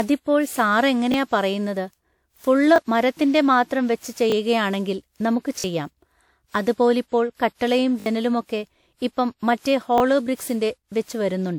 അതിപ്പോൾ സാറ് എങ്ങനെയാ പറയുന്നത്‌? ഫുള്ള് മരത്തിൻ്റെ മാത്രം വെച്ച് ചെയ്യുകയാണെങ്കില്‌ നമുക്ക് ചെയ്യാം. അതുപോലിപ്പോൾ കട്ടളയും ജനലുമൊക്കെ ഇപ്പം മറ്റേ ഹോളോബ്രിക്‌സിൻ്റെ വെച്ച് വരുന്നുണ്ട്